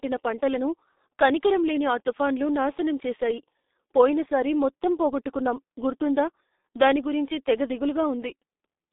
నాటిన పంటలను కనికరంలేని ఆ తుఫాన్లు నాశనం చేసాయి. పోయినసారి మొత్తం పోగొట్టుకున్నాం గుర్తుందా? దాని గురించే తెగ దిగులుగా ఉంది.